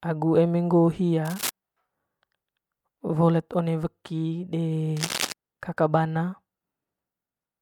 agu eme ngoo hia weolet one weki de kaka bana